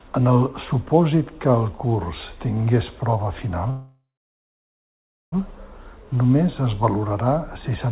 En el supòsit que el curs tingués prova final, només es valorarà si se